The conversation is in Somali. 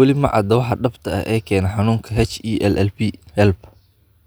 wali ma cadda waxa dhabta ah ee keena xanuunka HELLP.